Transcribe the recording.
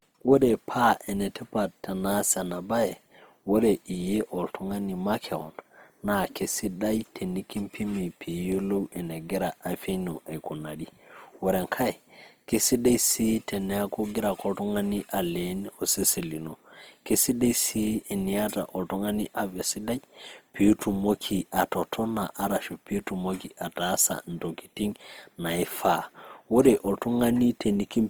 Ore paa ene tipat tenaas ena baye naa ore iyie oltung'ani makeon naa kesidai tenikimpimi pee iyolou enegira afya ino aikunari. Ore enkae kesidai sii teneeku ig'ira ake oltung'ani aleen osesen lino, kesidai sii eniyata oltung'ani [afya] sidai piitumoki atototona arashu piitumoki ataasa ntokitin naifaa. Ore oltung'ani tenekimpimi